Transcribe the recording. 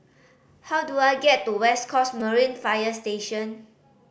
how do I get to West Coast Marine Fire Station